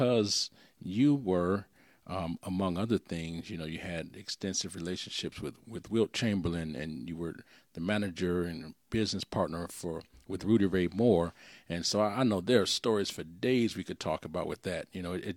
because you were, um, among other things, you know, you had extensive relationships with with Wilt Chamberlain, and you were the manager and business partner for with Rudy Ray Moore. And so I, I know there are stories for days we could talk about with that. You know, it, it